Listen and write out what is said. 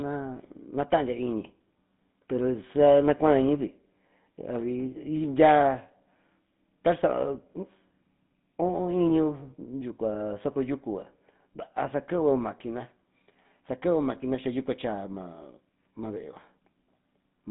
nataiñi pero saa nacua iñy vi dyia tary saa oho, iñy yucua soco yucu baa sakeve makina sakeveyo makina cha yucua chaayo maa vee